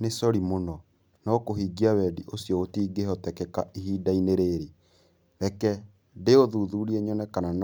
Nĩ sori mũno, no kũhingia wendi ũcio gũtingĩhoteka ihinda-inĩ rĩrĩ. Reke ndĩũthuthurie nyone kana no